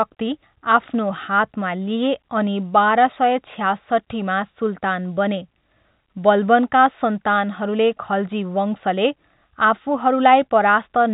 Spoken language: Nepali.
शक्ति आफ्नो हातमा लिए अनि बाह्र सय छ्यासट्ठीमा सुल्तान बने। बलबनका सन्तानहरूले खल्जी वंशले आफूहरूलाई परास्त